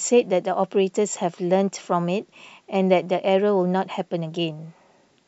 said that the operators have learnt from it and that the error will not happen again